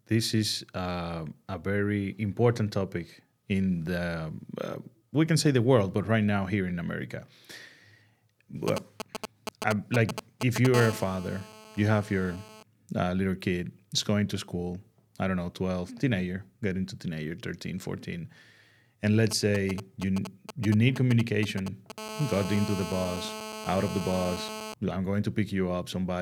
This is uh, a very important topic in the uh, we can say the world, but right now here in America. Well, I, like if you are a father, you have your uh, little kid, is going to school, I don't know, 12, teenager, get into teenager, 13, 14. And let's say you you need communication, got into the bus, out of the bus, I'm going to pick you up, somebody,